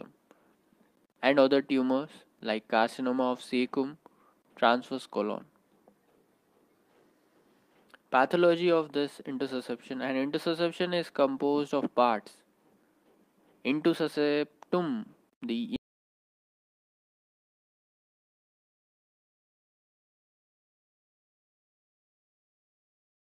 and other tumors like carcinoma of cecum, transverse colon. Pathology of this intussusception and intussusception is composed of parts intussusceptum, the